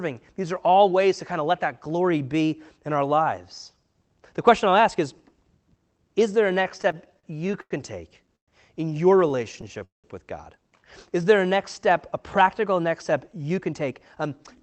These are all ways to kind of let that glory be in our lives. The question I'll ask is Is there a next step you can take? in your relationship with God? Is there a next step, a practical next step you can take um,